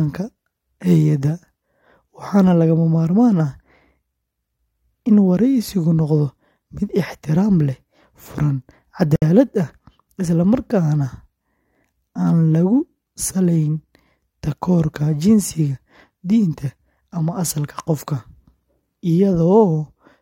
daqanka heyaada waxana laga mamarman ah in wareysigu miid ixtiram leh oo furan cadalaad ah isla markas nah an lagu sinin intas ka hore dinta ama asalka qofka oo